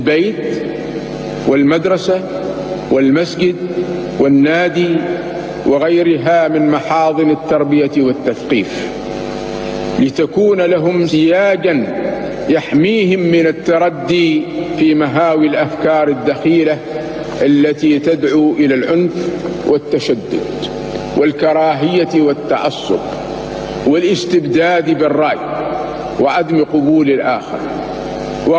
البيت والمدرسة والمسجد والنادي وغيرها من محاضن التربية والتثقيف لتكون لهم سياجا يحميهم من التردي في مهاوي الأفكار الدخيلة التي تدعو إلى العنف والتشدد والكراهية والتعصب والاستبداد بالرأي وعدم قبول الآخر